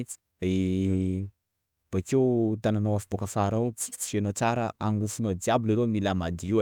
iny bakeo tananao avy bôka afara kitsikitsihinao tsara, angofonao jiaby leroa mila madio